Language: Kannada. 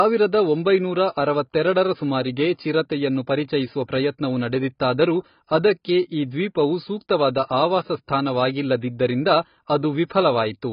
ಸಾವಿರದ ಒಂಬೈನೂರ ಅರವತ್ತೆರೆಡರ ಸುಮಾರಿಗೆ ಚಿರತೆಯನ್ನು ಪರಿಚಯಿಸುವ ಪ್ರಯತ್ನವು ನಡೆದಿತ್ತಾದರೂ ಅದಕ್ಕೆ ಈ ದ್ವೀಪವು ಸೂಕ್ತವಾದ ಆವಾಸಸ್ಥಾನವಾಗಿಲ್ಲದಿದ್ದರಿಂದ ಅದು ವಿಫಲವಾಯಿತು.